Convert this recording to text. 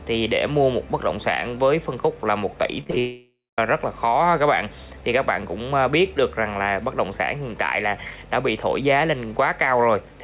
thì để mua một bất động sản với phân khúc là 1 tỷ thì à, rất là khó các bạn thì các bạn cũng biết được rằng là bất động sản hiện tại là đã bị thổi giá lên quá cao rồi